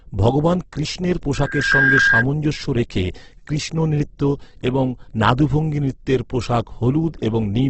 ভগবান কৃষ্ণের পোশাকের সঙ্গে সামঞ্জস্য রেখে কৃষ্ণ নৃত্য এবং নাদুভঙ্গী নৃত্যের পোশাক হলুদ এবং নীল